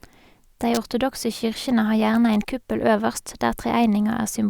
Dei ortodokse kyrkjene har gjerne ein kuppel øverst, der treeininga er